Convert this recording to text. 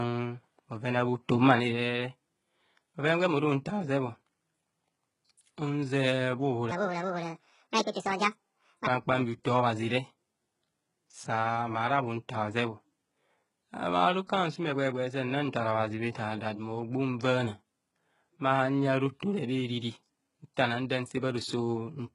bheven abhutormanire bhoven gwe bhuru huntar hozep unzer bhohora bhohora bhohora bha hekpaeto so ja kpana kpan bhuto obhazi mahura bhuntar hozebho rukor asum egba egba sana tar obhazi bhero da mobga unvana bha huyah rotore bha eriri ntana se bha roso